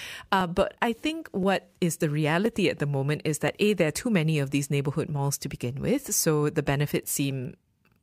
uh, but I think what is the reality at the moment is that a there are too many of these neighborhood malls to begin with, so the benefits seem